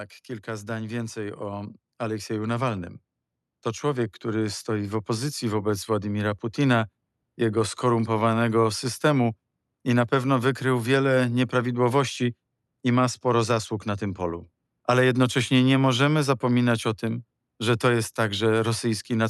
kilka zdań więcej o Aleksieju Nawalnym. To człowiek, który stoi w opozycji wobec Władimira Putina, jego skorumpowanego systemu i na pewno wykrył wiele nieprawidłowości i ma sporo zasług na tym polu. Ale jednocześnie nie możemy zapominać o tym, że to jest także rosyjski